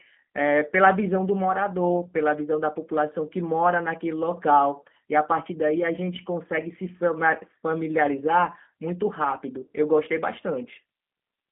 eh, pela visão do morador, pela visão da população que mora naquele local. E a partir daí a gente consegue se familiarizar muito rápido. Eu gostei bastante.